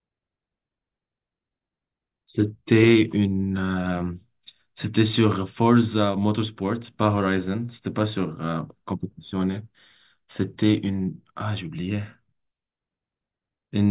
C'était une... euh, C'était sur Forza Motorsport, pas Horizon. C'était pas sur euh, compétitionné. C'était une... Ah, j'ai oublié. Une